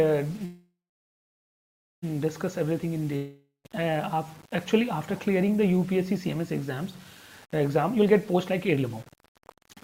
uh, discuss everything in uh, actually after clearing the upsc cms exams uh, exam you'll get post like admo